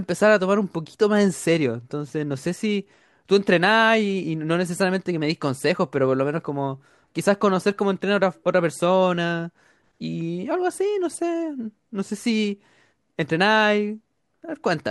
empezar a tomar un poquito más en serio. Entonces, no sé si tú entrenás y, y no necesariamente que me des consejos, pero por lo menos como quizás conocer cómo entrena otra, otra persona y algo así, no sé, no sé si entrenáis. A ver, cuéntame.